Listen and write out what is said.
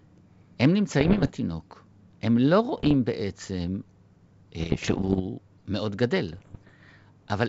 הם נמצאים עם התינוק. הם לא רואים בעצם אה, שהוא מאוד גדל. אבל